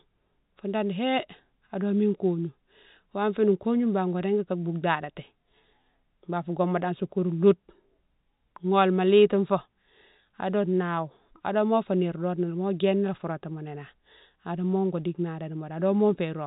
fou dane di hé ado mine kognou, wama féni kognou bane go régui ka bou dadati bane fou goma dane sou kourou loute, gholma litine fo ado nawo, ado mo fé nire dode nalé mo djéna lé fouratimo nénane ado mo go dike nada di modo ado mo féyi rome